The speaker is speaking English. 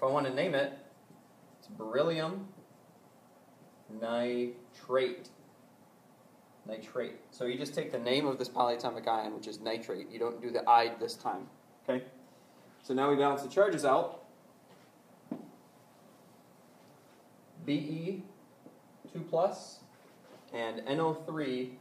I want to name it, it's beryllium nitrate. Nitrate. So you just take the name of this polyatomic ion, which is nitrate. You don't do the I this time. Okay? So now we balance the charges out. Be 2 plus and NO3